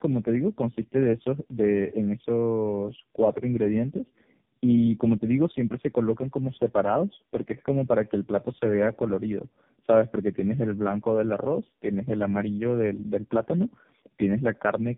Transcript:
como te digo, consiste de esos, de, en esos cuatro ingredientes y, como te digo, siempre se colocan como separados porque es como para que el plato se vea colorido, ¿sabes? Porque tienes el blanco del arroz, tienes el amarillo del del plátano. Tienes la carne